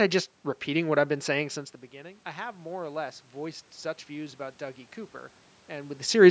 I just repeating what I've been saying since the beginning? I have more or less voiced such views about Dougie Cooper and with the series